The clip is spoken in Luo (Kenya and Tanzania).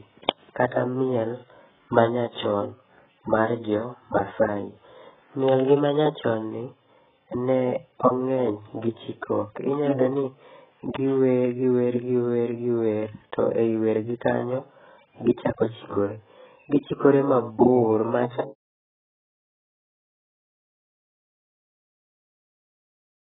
Kata miel ma nyachon mar jo Masaai. Miel gi manyachon ni, ne ong'eny gi chikruok. Inyayudo ni giwer giwer giwer giwer, to ei wer gi kanyo, gichako chikore. Gichikore mabor ma chong ochikore